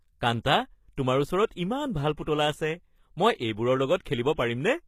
কান্তা, তোমাৰ ওচৰত ইমান ভাল পুতলা আছে। মই এইবোৰৰ লগত খেলিব পাৰিমনে?